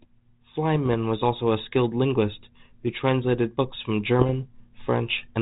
Fyleman was also a skilled linguist who translated books from German, French and